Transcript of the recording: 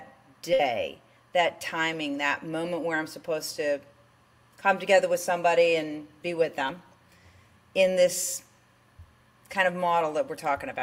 day, that timing, that moment where I'm supposed to come together with somebody and be with them in this kind of model that we're talking